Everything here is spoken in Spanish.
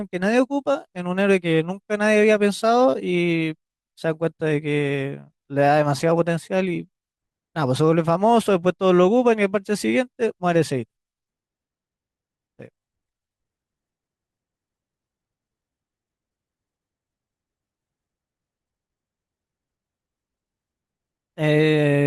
que nadie ocupa en un héroe que nunca nadie había pensado y se dan cuenta de que le da demasiado potencial y nada, pues se vuelve famoso, después todos lo ocupan y el parche siguiente muere ese ítem. Sí, Eh,